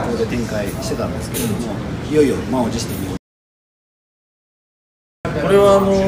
行で展開してたんですけれども、いよいよ満を持して日本い、これはあ